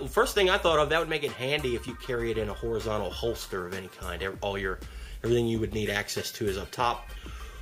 first thing I thought of, that would make it handy if you carry it in a horizontal holster of any kind. All your, everything you would need access to is up top.